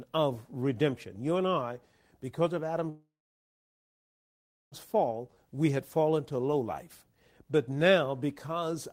of redemption. You and I, because of Adam's fall, we had fallen to low life. But now, because